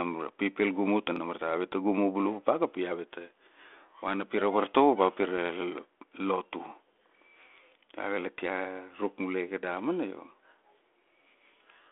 ra, pipil gumu tanam ra, aveta gumu bulu papaka pi aveta, vana pira vartovo ba pir latu. Io avegatia ruk mulai damana io.